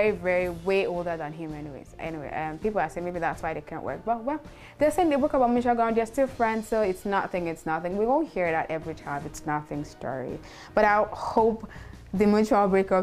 very way older than him anyways. Anyway, um, people are saying maybe that's why they can't work. But well, they're saying they broke up on mutual ground. They're still friends, so it's nothing, it's nothing. We won't hear that every time. It's nothing story. But I hope the mutual breakup